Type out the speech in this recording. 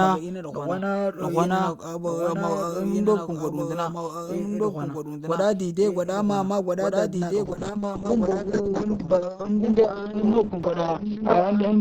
maga ina ɗughwana, ɗughwana, ɗughwana? Ma na aw a ŋ ɗob kon gwaɗu und na eh eh ɗughwana gwaɗa dide gwaɗa mama, gwaɗa dadna ɗughwana, gu ŋ de mog kon gwaɗa ŋ-de